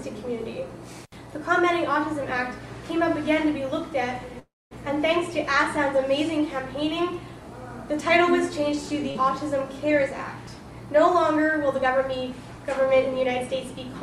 community. The Combating Autism Act came up again to be looked at, and thanks to ASAN's amazing campaigning, the title was changed to the Autism CARES Act. No longer will the government, in the United States be